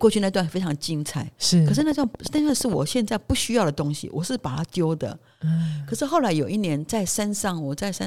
过去那段非常精彩，是。可是那段，那段是我现在不需要的东西，我是把它丢的。嗯。可是后来有一年在山上，我在山